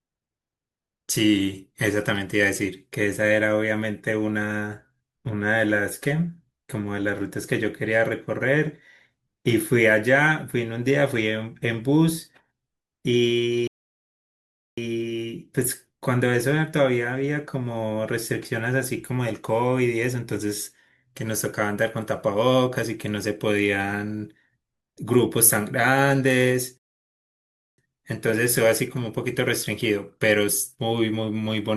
Sí, exactamente iba a decir, que esa era obviamente una, una de las que, como de las rutas que yo quería recorrer. Y fui allá, fui en un día, fui en, en bus y pues cuando eso todavía había como restricciones así como del COVID y eso, entonces que nos tocaba andar con tapabocas y que no se podían grupos tan grandes, entonces se ve así como un poquito restringido, pero es muy, muy, muy